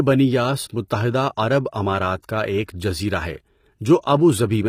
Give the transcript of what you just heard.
بنی یاس متحدہ عرب امارات کا ایک جزیرہ ہے جو ابوظبی میں